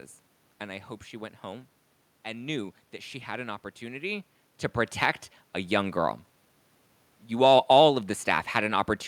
And I hope she went home and knew that she had an opportunity to protect a young girl you all, all of the staff had an opportunity